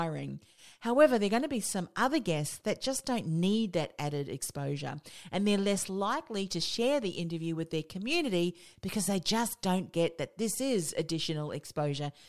However, there are going to be some other guests that just don't need that added exposure and they're less likely to share the interview with their community because they just don't get that this is additional exposure